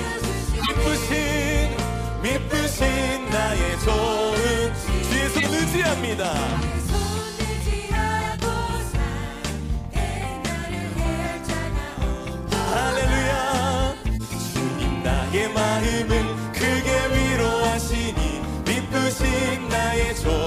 주시니 미쁘신 나의 좋은 주의 손 의지합니다 마음을 주신 나의 좋은